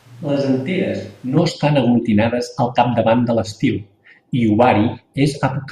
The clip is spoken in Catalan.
Les anteres no estan aglutinades al capdavant de l'estil i ovari és